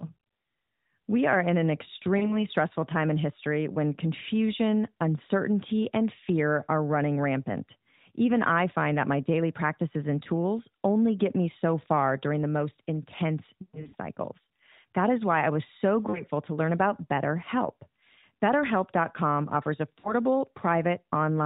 We are in an extremely stressful time in history when confusion, uncertainty, and fear are running rampant. Even I find that my daily practices and tools only get me so far during the most intense news cycles. That is why I was so grateful to learn about BetterHelp. BetterHelp.com offers affordable, private online